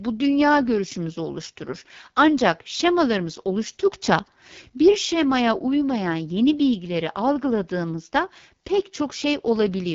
bu dünya görüşümüzü oluşturur. Ancak şemalarımız oluştukça bir şemaya uymayan yeni bilgileri algıladığımızda pek çok şey olabiliyor.